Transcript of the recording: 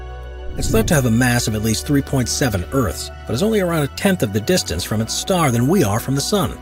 It's thought to have a mass of at least 3.7 Earths, but is only around a tenth of the distance from its star than we are from the Sun